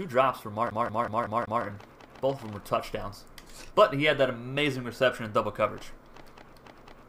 drops for Martin. Both of them were touchdowns. But he had that amazing reception and double coverage.